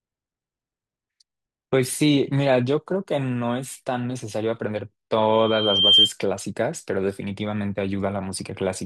Pues sí, mira, yo creo que no es tan necesario aprender todas las bases clásicas, pero definitivamente ayuda a la música clásica